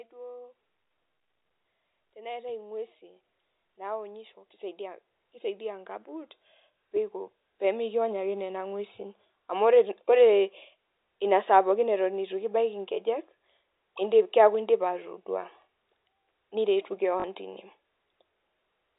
duo teneetae ing'uesin naonyisho kisaidia kisaidia gabut miko pemikiony ake nena ng'uesin. Amu ore inasaa pookin eton itu kibaiki nkejek, keeku dipa atodua. Niretu keon tine.